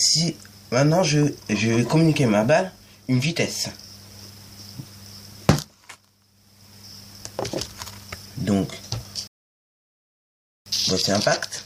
si maintenant je, vais communiquer ma balle une vitesse. Donc, voici impact.